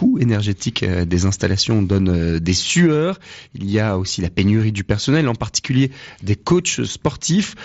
coût énergétique euh, des installations donnent euh, des sueurs. Il y a aussi la pénurie du personnel, en particulier des coachs sportifs.